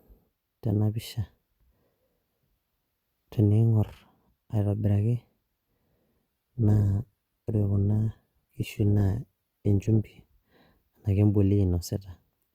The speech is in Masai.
tenapisha tening'orr aitobiraki naa ore kuna kishu naa enchumbi anake emboliei inosita